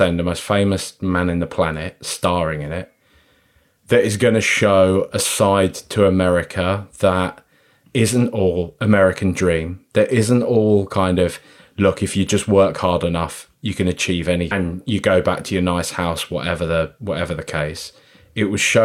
saying, the most famous man in the planet starring in it, that is going to show a side to America that isn't all American dream, that isn't all kind of look, if you just work hard enough, you can achieve anything and you go back to your nice house, whatever the whatever the case. It was showing